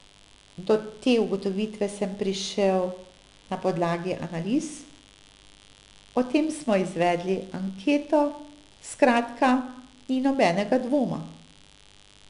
Do te ugotovitve sem prišel na podlagi analiz, o tem smo izvedli anketo, skratka, ni nobenega dvoma.